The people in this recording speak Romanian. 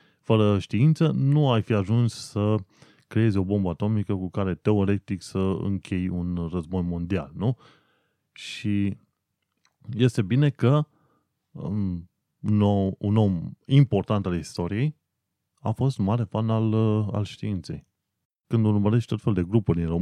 Fără știință nu ai fi ajuns să creezi o bombă atomică cu care teoretic să închei un război mondial, nu? Și este bine că um, un nou, un om important al istoriei a fost mare fan al, uh, al științei. Când urmărești tot fel de grupuri în